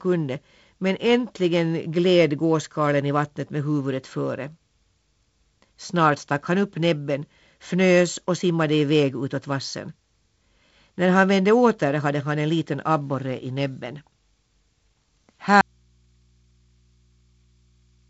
kunde men äntligen gled gåskarlen i vattnet med huvudet före. Snart stack han upp näbben, fnös och simmade iväg utåt vassen. När han vände åter hade han en liten abborre i näbben. Här